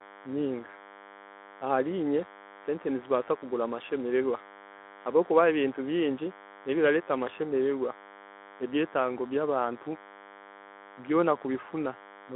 ninga? Ahariinye esente nizibaasa kugura amashemererwa ahabw'okuba ebintu bingi ebirareeta amashemererwa, ebyetango by'abantu byona kubifuna